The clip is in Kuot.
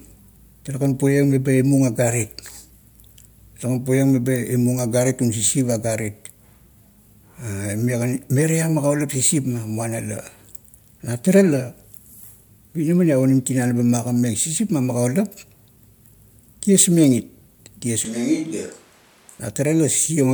talegan puoieng meba imung agarit. Talegan puoieng meba imung agarit un sisip agarit, mime gam meraiam magaulap sisip ma, muana la no tara la, inaminiap onim tinan laba magimameng sisip ma magaulup, tiesmeng it, tiedmang it ga, na tara la sisiong